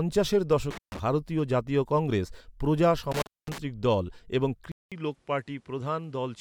পঞ্চাশের দশকে ভারতীয় জাতীয় কংগ্রেস, প্রজা সমাজতান্ত্রিক দল এবং কৃষি লোক পার্টি প্রধান দল